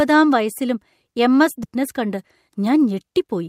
വയസ്സിലും M. S. Fitness കണ്ട് ഞാൻ ഞെട്ടിപ്പോയി.